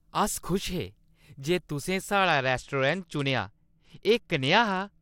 अस खुश हे जे तुसें साढ़ा रैस्तरां चुनेआ। एह् कनेहा हा?